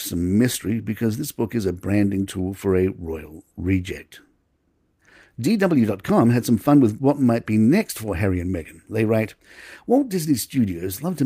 some mystery, because this book is a branding tool for a royal reject. DW.com had some fun with what might be next for Harry and Meghan. They write Walt Disney Studios love to